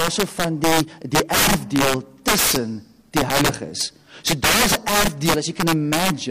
daarso van die die erfdeel tussen die heiliges. So daar's 'n erfdeel as jy kan imagine,